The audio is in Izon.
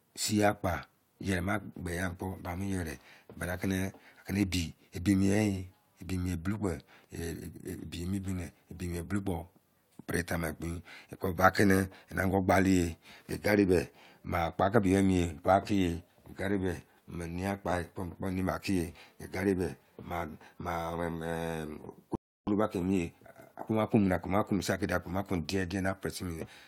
si akpa mẹ ma pai mọ bọ dia yerin anẹ ebi, ebi mien e, ebi mien buloubu ebi mi dọ nẹ anugu gbale yẹ akpa ke mien ma yẹ